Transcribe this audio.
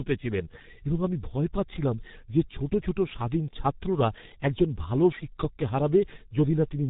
ছিলেন এবং আমি ভয় পাচ্ছিলাম যে ছোটো ছোটো স্বাধীন ছাত্ররা একজন ভাল শিক্ষককে হারাবে যদি না তিনি